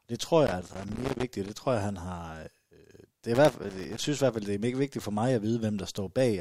Det tror jeg altså er mere vigtigt. Det tror jeg, han har... Øh, det er i hvert fald, jeg synes i hvert fald, det er mega vigtigt for mig at vide, hvem der står bag.